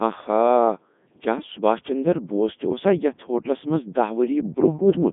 آہا! کیا سباش چندر بوس تہ اوسا ییٚتھۍ ہوٹلس منز دہہ ؤری برٛۄنٛہہ رُودمت؟